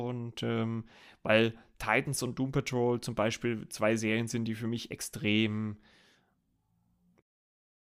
und ähm, weil Titans und Doom Patrol zum Beispiel zwei Serien sind, die für mich extrem kreativ sind,